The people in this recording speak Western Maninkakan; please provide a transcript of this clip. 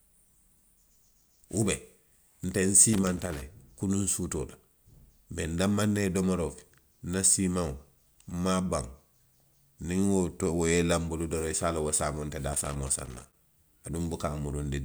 Nbe, nte siimanta le kunuŋ futuu le la, mee ndanmaŋ ne ye domoroo ke, nna siimaŋo, niŋ nmaŋ a baŋ, niŋ wo kinoo ye i laa nbulu, i se a loŋ wo saamoo nbe daasaamoo saŋ na. Aduŋ nbuka muruundi